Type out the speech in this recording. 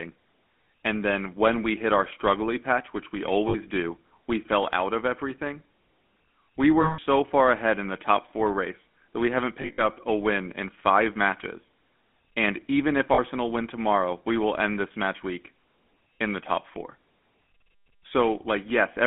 and then when we hit our struggly patch, which we always do, we fell out of everything we were so far ahead in the top four race that we haven't picked up a win in five matches. And even if Arsenal win tomorrow, we will end this match week in the top four. So, like, yes,